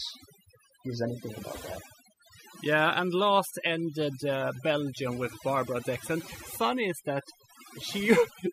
gives anything about that. Yeah, and last ended uh, Belgium with Barbara Dex. And funny is that she